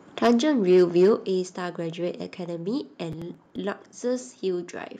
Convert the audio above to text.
Tanjong Rhu View Astar Graduate Academy and Luxus Hill Drive